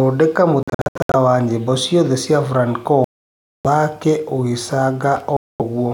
thondeka mũtaratara wa nyĩmbo cĩothe cĩa franco ũthake ugicanga ooguo